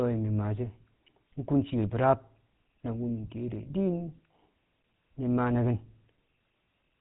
mi̱ maashi̱ e̱ kun shi̱i̱r bi̱raab nangwu̱ mi̱ kiye̱ de̱ din mi̱ maa naki̱n